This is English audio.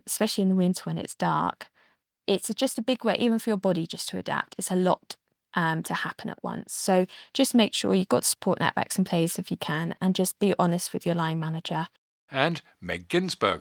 especially in the winter when it's dark, it's just a big way, even for your body, just to adapt. It's a lot um, to happen at once. So just make sure you've got support networks in place if you can, and just be honest with your line manager. And Meg Ginsberg